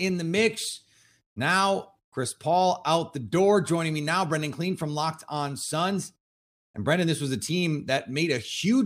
in the mix. Now, Chris Paul out the door. Joining me now, Brendon Kleen from Locked On Suns. And Brendan, this was a team that made a huge